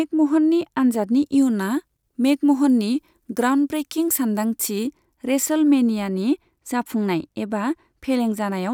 मेकम'हननि आन्जादनि इयुना मेकम'हननि ग्राउन्डब्रेकिं सानदांथि, रेसलमेनियानि जाफुंनाय एबा फेलें जानायाव